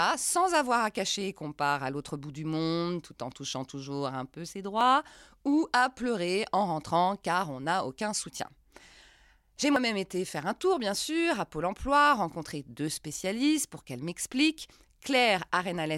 sans avoir à cacher qu'on part à l'autre bout du monde, tout en touchant toujours un peu ses droits, ou à pleurer en rentrant car on n'a aucun soutien. J'ai moi-même été faire un tour, bien sûr, à Pôle Emploi, rencontrer deux spécialistes pour qu'elles m'expliquent. Claire Arenales